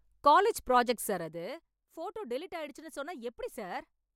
College project sir அது. Photo delete ஆயிடுச்சின்னு சொன்னா எப்டி சார்?